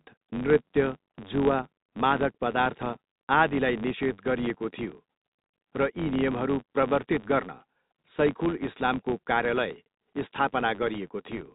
नृत्य, जुवा, मादक पदार्थ, आदिलाई निषेध गरिएको थियो र यी नियमहरू प्रवर्तित गर्न सैखुल इस्लामको कार्यालय स्थापना गरिएको थियो।